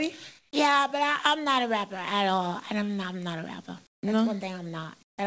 Yeah, but I, am not a rapper at all, and I'm not, I'm not a rapper. That's no? one thing I'm not that